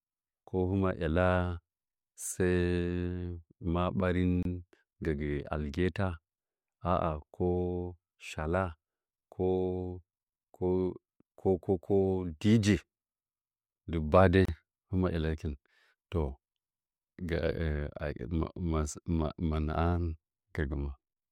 ko hɨmə iyaka səə maa ɓarin gəgi algeta aa ko shala ko ko ko ko dije dɨgba dei hɨma ‘yala kin toh ga ma nahan kɨrəgɨmə